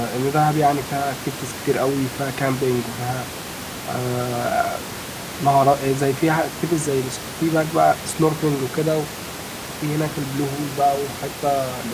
إن دهب يعني فيها أكتيفيتيز كتير قوي فيها كامبينج وفيها آه، مهارات إيه، زي فيها اكتيفيتيز زي الس- في هناك بقى سنوركلينج وكده وفي هناك البلو هول بقى وحته